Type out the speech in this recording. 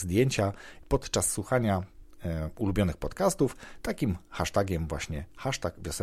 zdjęcia podczas słuchania e, ulubionych podcastów takim hashtagiem właśnie hashtag